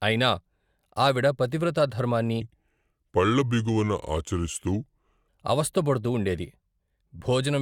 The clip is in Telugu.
అయినా, ఆవిడ పతివ్రతాధర్మాన్ని, పళ్ళబిగువున ఆచరిస్తూ, అవస్థపడుతు ఉoడేది, భోజనం